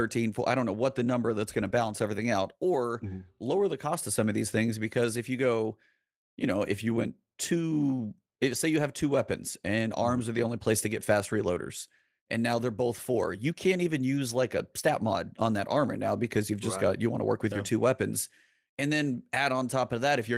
13, 4, I don't know what the number that's going to balance everything out, or mm-hmm. lower the cost of some of these things because if you go you know, if you went two, if, say you have two weapons and mm-hmm. arms are the only place to get fast reloaders, and now they're both four. You can't even use like a stat mod on that armor now because you've just right. got you want to work with yeah. your two weapons. And then add on top of that, if you're